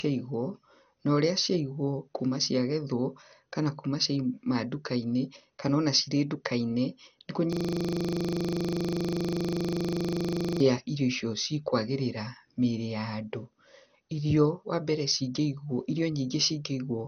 ciaigwo na ũria cĩagwo kuma ciagethwo, kana kuma cua uma nduka-inĩ, kana cire nduka-inĩ. Nĩ kũnyitaga ũrĩa irio icio cikũagerera mĩrĩ ya andũ. Irio wa mbere cingeigwo, irio nyingĩ cingeigwo